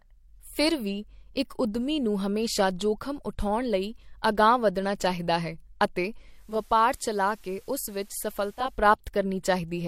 ਫਿਰ ਵੀ ਇੱਕ ਉਦਮੀ ਨੂੰ ਹਮੇਸ਼ਾ ਜੋਖਮ ਉਠਾਉਣ ਲਈ ਅਗਾਂਹ ਵੱਧਣਾ ਚਾਹੀਦਾ ਹੈ ਅਤੇ ਵਪਾਰ ਚਲਾ ਕੇ ਉਸ ਵਿੱਚ ਸਫਲਤਾ ਪ੍ਰਪਾਤ ਕਰਨੀ ਚਾਹੀਦੀ